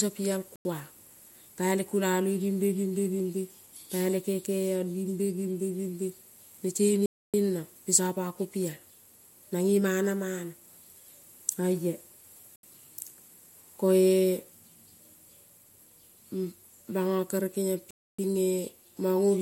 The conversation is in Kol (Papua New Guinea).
pial kuang. pai le kulaloi bimbe, bimbe, bimbe pai le kekeol bimbi, bimbe, bimbe nete nendrong pisa pako pial mange mana mana oia. Koe manga kere kengiong